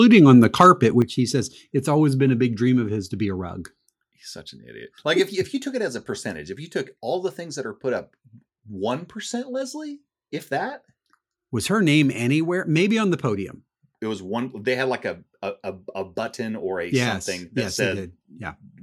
on the carpet which he says it's always been a big dream of his to be a rug. He's such an idiot. Like if you, if you took it as a percentage, if you took all the things that are put up 1% Leslie, if that, was her name anywhere? Maybe on the podium it was one they had like a a, a button or a yes, something that yes, said yeah